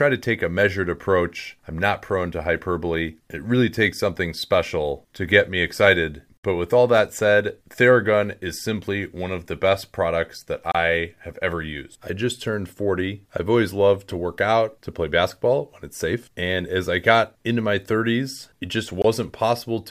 to take a measured approach. I'm not prone to hyperbole. It really takes something special to get me excited. But with all that said, Theragun is simply one of the best products that I have ever used. I just turned 40. I've always loved to work out, to play basketball when it's safe. And as I got into my 30s, it just wasn't possible to